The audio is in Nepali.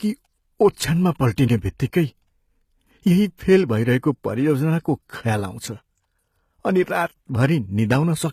ओछ्यानमा पल्टने बित्तिकै यही फेल भइरहेको परियोजनाको ख्याल आउँछ, अनि रातभरि निदाउन